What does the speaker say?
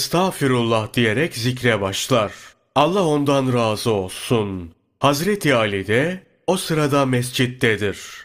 estağfirullah diyerek zikre başlar. Allah ondan razı olsun. Hazreti Ali de o sırada mescittedir.